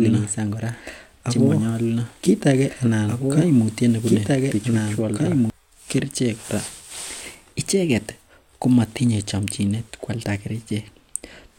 kora chemonyolunot ako kit age ana koimutiet nebune bichu cheoldoo kerichek icheket komotinye chomchinet koalda kerichek